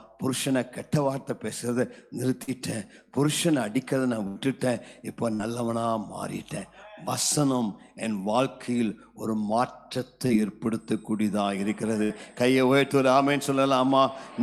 புருஷனை கெட்ட வார்த்தை பேசுகிறத நிறுத்திட்டேன் புருஷனை அடிக்கிறத நான் விட்டுட்டேன் இப்போ நல்லவனாக மாறிட்டேன் வசனம் என் வாழ்க்கையில் ஒரு மாற்றத்தை ஏற்படுத்தக்கூடியதாக இருக்கிறது கையை உயர்த்து ஆமைன்னு சொல்லலாமா